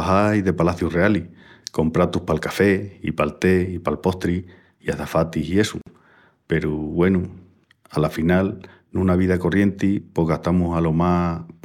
d'embaxás i de palacius realis con pratus pal café i pal té i pal postri, i açafatis i essu peru, güenu, afinal, en una vida corrienti pos gastamus alo más